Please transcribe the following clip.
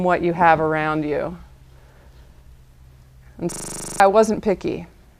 what you have around you. And I wasn't picky